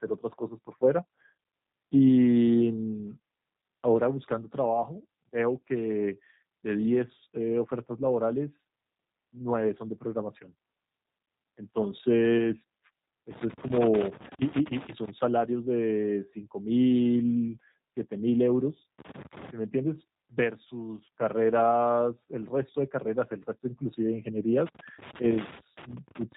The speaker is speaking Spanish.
otras cosas por fuera. Y, Ahora buscando trabajo, veo que de diez eh, ofertas laborales, 9 son de programación. Entonces, eso es como, y, y- y- y son salarios de cinco mil, siete mil euros, ¿sí ¿me entiendes? Versus carreras, el resto de carreras, el resto inclusive de ingenierías, es, tú-